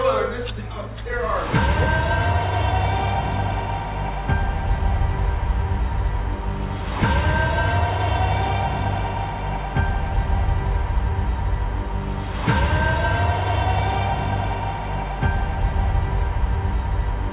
This is Gerhard.